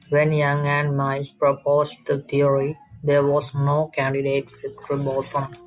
When Yang and Mills proposed the theory, there was no candidate vector boson.